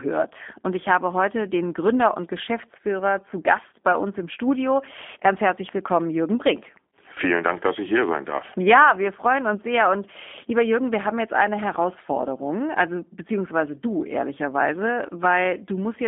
hört. Und ich habe heute den Gründer und Geschäftsführer zu Gast bei uns im Studio. Ganz herzlich willkommen, Jürgen Brink. Vielen Dank, dass ich hier sein darf. Ja, wir freuen uns sehr. Und lieber Jürgen, wir haben jetzt eine Herausforderung, also beziehungsweise du ehrlicherweise, weil du musst